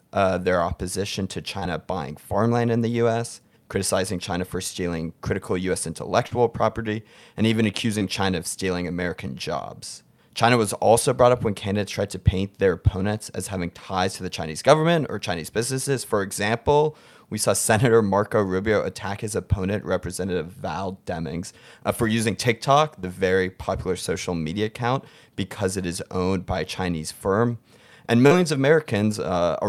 uh, their opposition to China buying farmland in the U.S., criticizing China for stealing critical U.S. intellectual property, and even accusing China of stealing American jobs. China was also brought up when candidates tried to paint their opponents as having ties to the Chinese government or Chinese businesses. For example, we saw Senator Marco Rubio attack his opponent, Representative Val Demings, uh, for using TikTok, the very popular social media account, because it is owned by a Chinese firm. And millions of Americans uh,